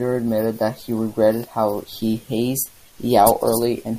admitted that he regretted how he hazed Yao early in